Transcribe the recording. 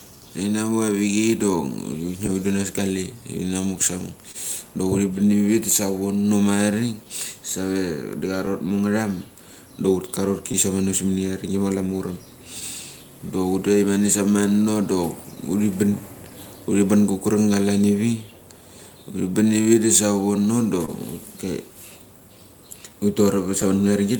Hutetarina vut a vichei dok kisnia huri donas ka lechi inamuk samuk. Huri banivi da savono marik save da arotmo angaram da hutel ka rotki sameno samina ama ringai ma klamauram. Dok huri ban ga kuranga klan ivi, uri banari dasavono, hutet samoni huri